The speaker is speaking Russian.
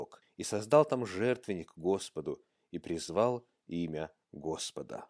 и создал там жертвенник Господу и призвал имя Господа.